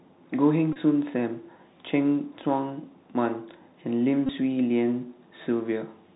Goh Heng Soon SAM Cheng Tsang Man and Lim Swee Lian Sylvia